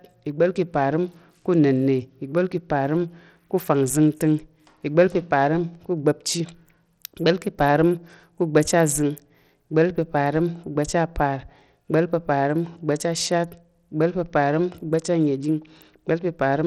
ìgbá̱l ka̱ uparəm ka̱ nənna̱, ìgba̱l ka̱ parəm ku fangzəngtəng, ìgba̱l ̱pa̱ parəm ka̱ ugba̱pchi, ìgba̱l pa̱ parəm gba̱pchi uzəng, ìgba̱l pa̱ parəm gba̱pchi apar, ìgba̱l pa̱ parəm gba̱pchi ashat, ìgba̱l pa̱ parəm gba̱pchi anəɗing, ìgba̱l pa̱ parəm